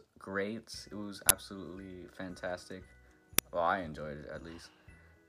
great. It was absolutely fantastic. Well, I enjoyed it at least.